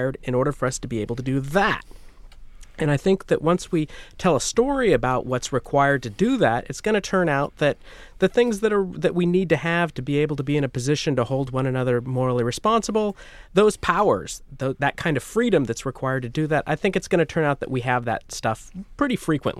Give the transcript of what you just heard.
in order for us to be able to do that. And I think that once we tell a story about what's required to do that, it's going to turn out that the things that are that we need to have to be able to be in a position to hold one another morally responsible, those powers, that kind of freedom that's required to do that, I think it's going to turn out that we have that stuff pretty frequently,